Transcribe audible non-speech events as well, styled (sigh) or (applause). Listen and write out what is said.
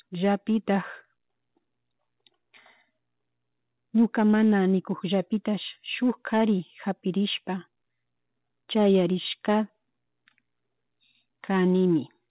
mikukllapitak (noise) ñuka mana nikukllapitak shuk kari hapirishpa chayarishka kanimi,